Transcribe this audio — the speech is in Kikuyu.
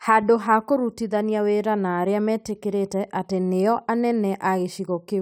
Handũ ha kũrutithania wĩra na arĩa metĩkĩrĩkĩte atĩ nĩo anene a gĩcigo kĩu.